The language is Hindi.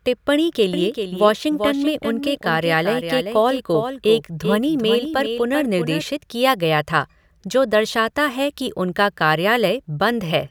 टिप्पणी के लिए वाशिंगटन में उनके कार्यालय के कॉल को एक ध्वनि मेल पर पुनर्निर्देशित किया गया था जो दर्शाता है कि उनका 'कार्यालय बंद है'।